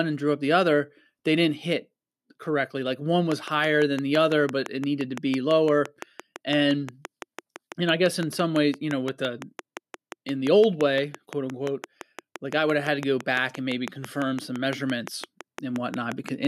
and drew up the other, they didn't hit correctly. Like one was higher than the other, but it needed to be lower. And you know, I guess in some ways, you know, with the in the old way, quote unquote, like I would have had to go back and maybe confirm some measurements and whatnot because